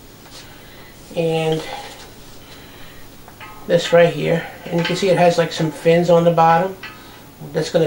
And this right here. And you can see it has like some fins on the bottom that's going